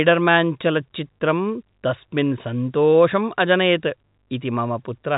स्पैडर्म्यान्चलच्चित्रं तस्मिन् सन्तोषम् अजनयत् इति मम पुत्रः